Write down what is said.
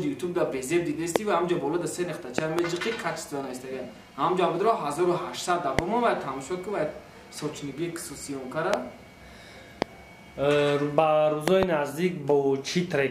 دی یوتیوب دا بزیب دیدستی و همجا بولو دا سه نخته چه همه جقی کچست و نایسته گیر همجا بدرا هزار و هشتر دا بومو وای تامشو که وای سوچنگی کسو سیم کرا Э, ба рӯзҳои наздик бо чӣ